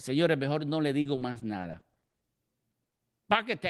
señores, mejor no le digo más nada. Paquetec,